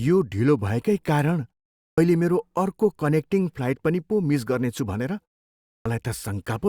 यो ढिलो भएकै कारण मैले मेरो अर्को कनेक्टिङ फ्लाइट पनि पो मिस गर्नेछु भनेर मलाई त शङ्का